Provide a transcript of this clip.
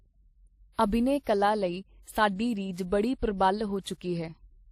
ਅਭਿਨੇ ਕਲਾ ਲਈ ਸਾਡੀ ਰੀਝ ਬੜੀ ਪਰਬਲ ਹੋ ਚੁੱਕੀ ਸੀ.